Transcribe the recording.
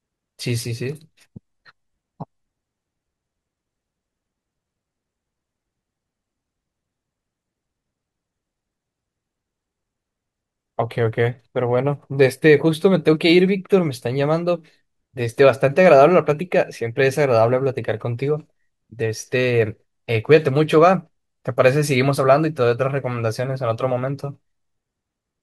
Sí, sí, sí. Ok, ok. Pero bueno, de este, justo me tengo que ir, Víctor, me están llamando. De este, bastante agradable la plática. Siempre es agradable platicar contigo. De este, eh, cuídate mucho, va. ¿Te parece? si Seguimos hablando y te doy otras recomendaciones en otro momento.